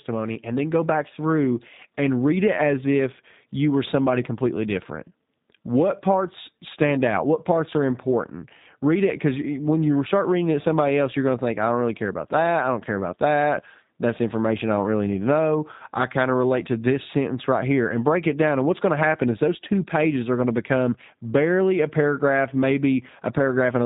testimony and then go back through and read it as if you were somebody completely different what parts stand out what parts are important read it because when you start reading it somebody else you're going to think i don't really care about that i don't care about that that's information i don't really need to know i kind of relate to this sentence right here and break it down and what's going to happen is those two pages are going to become barely a paragraph maybe a paragraph and a